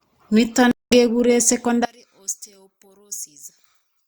Niton keguren secondary osteoporosis